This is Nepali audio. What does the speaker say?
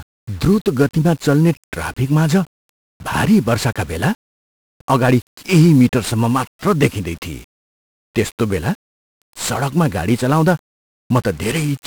द्रुत गतिमा चल्ने ट्राफिकमाझ भारी वर्षाका बेला अगाडि केही मिटरसम्म मात्र देखिँदैथिए। त्यस्तो बेला सडकमा गाडी चलाउँदा म त धेरै